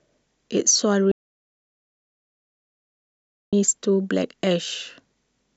its soils range pumice to black ash